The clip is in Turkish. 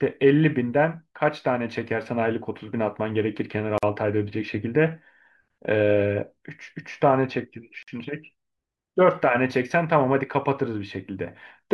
50 binden kaç tane çekersen aylık 30 bin atman gerekir kenara 6 ayda ödeyecek şekilde. E, 3, 3 tane çektiğini düşünecek. 4 tane çeksen tamam hadi kapatırız bir şekilde.